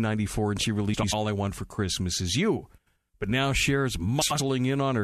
1994, and she released All I Want for Christmas Is You. But now Cher's muscling in on her